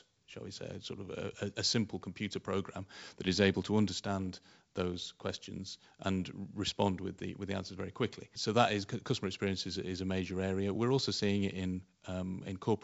shall we say, sort of a, a, simple computer program that is able to understand those questions and respond with the with the answers very quickly. So that is customer experience is, is a major area. We're also seeing it in um, in corporate